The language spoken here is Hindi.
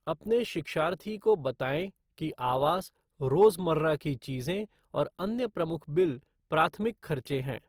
अपने शिक्षार्थी को बतायें कि आवास, रोज़मर्रा की चीज़ें और अन्य प्रमुख बिल, प्राथमिक खर्चे हैं।